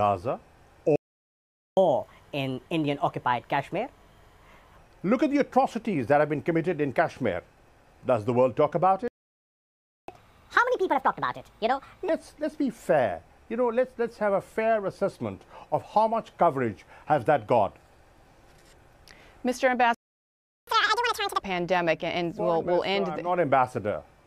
Gaza or in Indian occupied Kashmir. Look at the atrocities that have been committed in Kashmir. Does the world talk about it? How many people have talked about it? You know, let's, let's be fair. You know, let's, let's have a fair assessment of how much coverage has that got. Mr. Ambassador, I, I do want to turn to the pandemic, and, we'll, we'll end. I'm not ambassador.